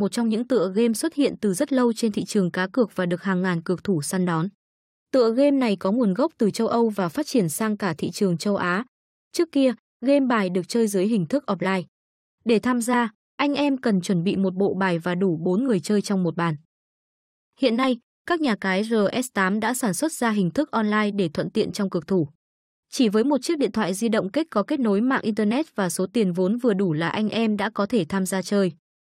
một trong những tựa game xuất hiện từ rất lâu trên thị trường cá cược và được hàng ngàn cược thủ săn đón. Tựa game này có nguồn gốc từ châu Âu và phát triển sang cả thị trường châu Á. Trước kia, game bài được chơi dưới hình thức offline. Để tham gia, anh em cần chuẩn bị một bộ bài và đủ 4 người chơi trong một bàn. Hiện nay, các nhà cái RS8 đã sản xuất ra hình thức online để thuận tiện trong cược thủ. Chỉ với một chiếc điện thoại di động kết có kết nối mạng Internet và số tiền vốn vừa đủ là anh em đã có thể tham gia chơi.